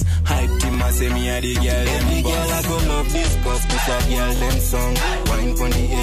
Hype team, I say me a the girl, them Every girl, I go love this, cause it's a girl, them song. Wine from the